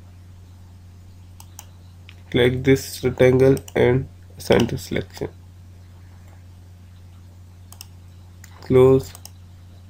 click this rectangle and assign to selection close